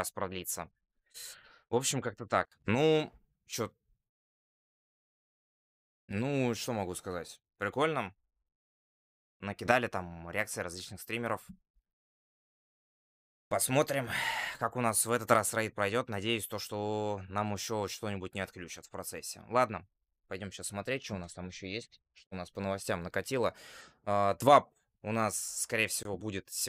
продлится. В общем, как-то так. Ну, что... Ну, что могу сказать? Прикольно. Накидали там реакции различных стримеров. Посмотрим, как у нас в этот раз рейд пройдет. Надеюсь, то, что нам еще что-нибудь не отключат в процессе. Ладно, пойдем сейчас смотреть, что у нас там еще есть, что у нас по новостям накатило. А, твап у нас, скорее всего, будет